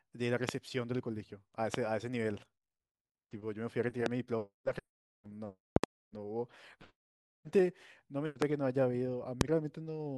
de la recepción del colegio, a ese, a ese nivel. Tipo, yo me fui a retirar mi diploma, no, no hubo... Realmente, no me importa que no haya habido, a mí realmente no,